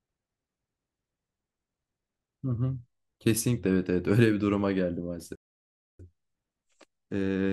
Hı hı. Kesinlikle evet evet. Öyle bir duruma geldi maalesef. Ee,